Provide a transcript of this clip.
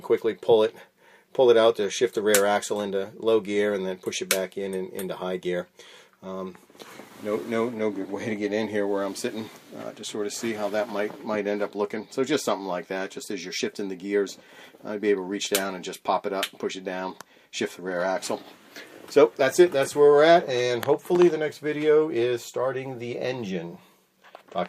quickly pull it pull it out to shift the rear axle into low gear and then push it back in and into high gear. Um, no, no, no good way to get in here where I'm sitting uh, to sort of see how that might might end up looking. So just something like that, just as you're shifting the gears, I'd be able to reach down and just pop it up, push it down, shift the rear axle. So that's it, that's where we're at, and hopefully the next video is starting the engine. Talk